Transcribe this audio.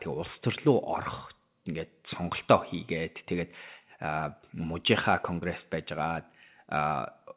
тэгээ улс төрлөө орох ингээд сонголтоо хийгээд тэгээд мужийнхаа конгресс байж байгаа